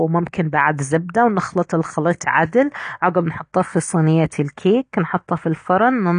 وممكن بعد زبدة ونخلط الخليط عدل عقب نحطه في صينية الكيك نحطه في الفرن